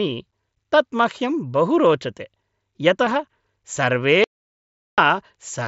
तत् मह्यं बहु रोचते यतः सर्वे